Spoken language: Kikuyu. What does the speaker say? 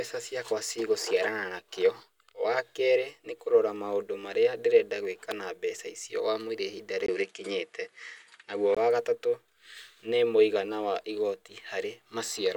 mbeca ciakwa cigũciarana nakĩo. Wakeerĩ nĩ kũrora maũndũ marĩa ndĩrenda gwĩka na mbeca icio wamũira ihinda rĩu rĩkinyĩte. Naguo wa gatatũ nĩ mũigana wa igoti harĩ maciaro